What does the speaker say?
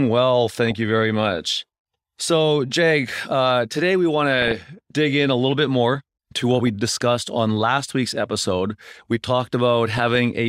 well. Thank you very much. So, Jag, uh, today we want to dig in a little bit more to what we discussed on last week's episode. We talked about having a